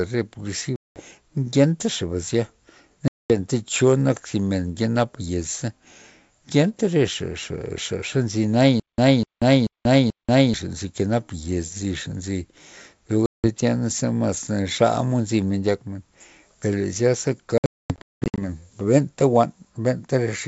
re polizi ngenta xaba zya, na nchenta cho nak zi men kenap yez za ngenta re xa- xa- xa nzi nayana nzixa nzi kenap yez nzi xa nzi lugara tya naze mas xamod nzimen ndyak men, per le zyasa kad men ta nzimen benta jwan' benta re